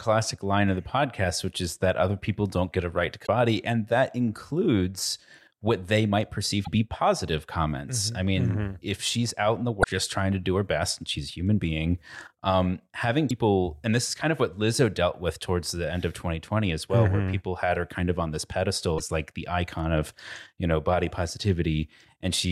classic line of the podcast, which is that other people don't get a right to body, and that includes what they might perceive be positive comments. Mm-hmm. I mean, mm-hmm. if she's out in the just trying to do her best and she's a human being, um, having people, and this is kind of what Lizzo dealt with towards the end of 2020 as well, mm-hmm. where people had her kind of on this pedestal as like the icon of, you know, body positivity. And she